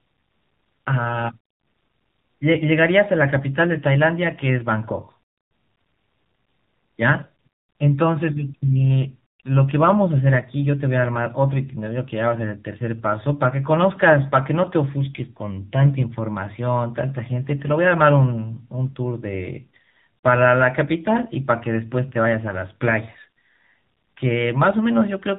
Ah, lle- llegarías a la capital de Tailandia, que es Bangkok. ¿ya? Entonces, lo que, lo que vamos a hacer aquí, yo te voy a armar otro itinerario que ya va a ser el tercer paso, para que conozcas, para que no te ofusques con tanta información, tanta gente, te lo voy a armar un, un tour de, para la capital y para que después te vayas a las playas, que más o menos yo creo